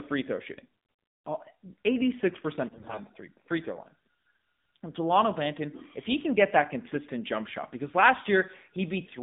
free throw shooting. 86% from behind the three free throw line. Delano Banton, if he can get that consistent jump shot, because last year he'd be